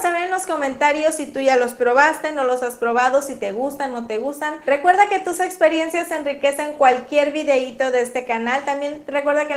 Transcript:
saber en los comentarios si tú ya los probaste, no los has probado, si te gustan, no te gustan. Recuerda que tus experiencias enriquecen cualquier videíto de este canal. También recuerda que en